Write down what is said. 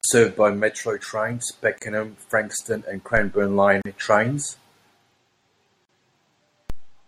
It is served by Metro Trains' Pakenham, Frankston, and Cranbourne line trains.